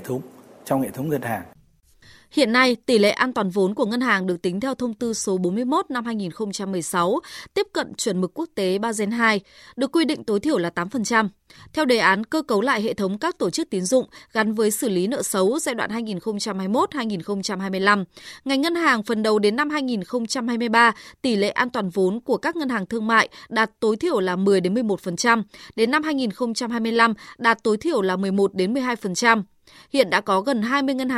thống trong hệ thống ngân hàng Hiện nay, tỷ lệ an toàn vốn của ngân hàng được tính theo thông tư số 41 năm 2016 tiếp cận chuẩn mực quốc tế Basel II, được quy định tối thiểu là 8%. Theo đề án cơ cấu lại hệ thống các tổ chức tín dụng gắn với xử lý nợ xấu giai đoạn 2021-2025, ngành ngân hàng phần đầu đến năm 2023, tỷ lệ an toàn vốn của các ngân hàng thương mại đạt tối thiểu là 10 đến 11%, đến năm 2025 đạt tối thiểu là 11 đến 12%. Hiện đã có gần 20 ngân